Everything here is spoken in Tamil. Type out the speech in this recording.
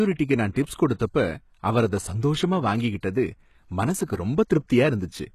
செக்யூரிட்டிக்கு நான் டிப்ஸ் கொடுத்தப்ப அவர் அத சந்தோஷமா வாங்கிக்கிட்டது மனசுக்கு ரொம்ப திருப்தியா இருந்துச்சு.